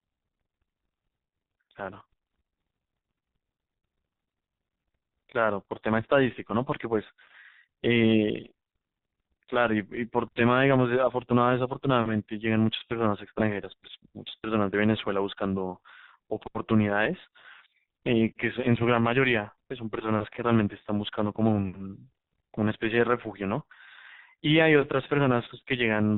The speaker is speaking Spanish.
claro, claro, por tema estadístico, ¿no? Porque pues, eh, claro, y, y por tema, digamos, de afortunada, desafortunadamente, llegan muchas personas extranjeras, pues muchas personas de Venezuela buscando oportunidades eh, que es- en su gran mayoría pues, son personas que realmente están buscando como un, como una especie de refugio, ¿no? Y hay otras personas pues, que llegan